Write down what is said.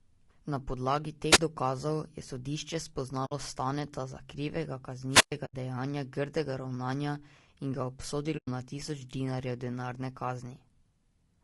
Na podlagi teh dokazov je sodišče spoznalo Staneta za krivega kaznivega dejanja grdega ravnanja in ga obsodilo na tisoč dinarjev denarne kazni.